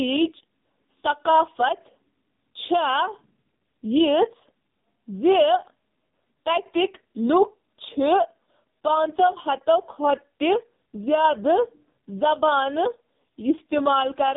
ثقافت چِھ متنوع تہٕ امیر ، واریاہ نسلی گروپن، زبانن تہٕ روایتن